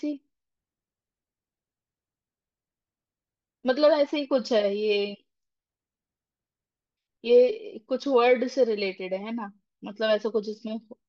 मतलब ऐसे ही कुछ है ये ये कुछ वर्ड से रिलेटेड है है ना मतलब ऐसा कुछ इसमें